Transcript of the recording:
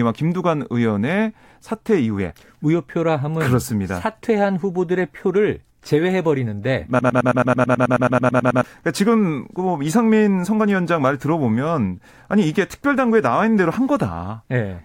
김두관 의원의 사퇴 이후에 무효표라 함은 그렇습니다. 사퇴한 후보들의 표를 제외해버리는데 그러니까 지금 그 뭐 이상민 선관위원장 말 들어보면 아니 이게 특별당국에 나와 있는 대로 한 거다. 네.